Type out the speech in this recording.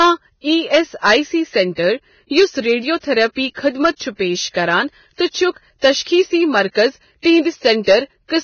کانٛہہ E S I C centre یُس radio therapy خدمت چھُ پیش کران تہٕ چھُکھ تشخیٖصی مرکز تِہنٛدِ سینٹر